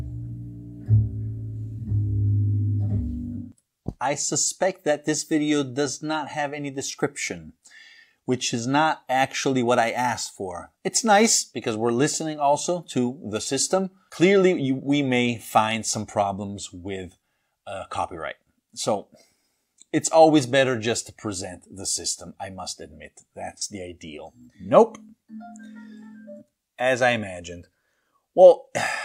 I suspect that this video does not have any description which is not actually what I asked for. It's nice because we're listening also to the system. Clearly, you, we may find some problems with uh, copyright. So it's always better just to present the system, I must admit. That's the ideal. Nope. As I imagined. Well,